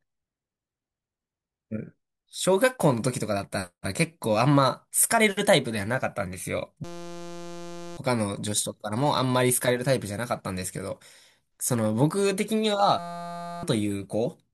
うん小学校の時とかだったら結構あんま好かれるタイプではなかったんですよ。他の女子とかからもあんまり好かれるタイプじゃなかったんですけど、その僕的には、んと言う子っ